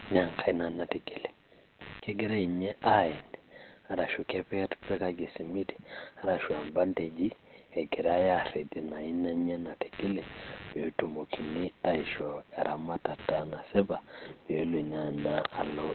nee nkaina natijilee. Kegirai ninye aeen arashuu kepeer nepikaki simiit arashu mbandejii egiraa airiid enia ainaa enye natijilee pee etuomokini ashoo eramatata nasipaa pee eloo enia ainaa aloo